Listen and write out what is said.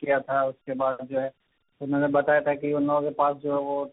किया था उसके बाद जो है उन्होंने बताया था कि उन लोगों के पास जो है वो